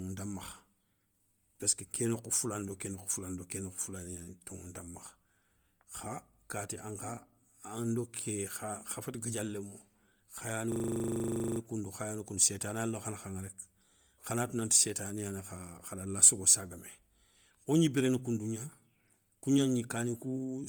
nta makha, peski ké nokhou foulani do ké nokhou foulani do ké nokhou foulani toŋou nta makha kha kati ankha ando ké kha féti guédialémo kha yani koundou kha yani koundou. séytané ya lo kha nakha ŋa rek. Khana tou nanti seytané yana kha khadala sogo sagamé, wogni biréné koundou gna, kou gnagni kani kou